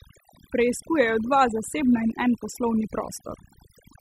Preiskujejo dva zasebna in en poslovni prostor.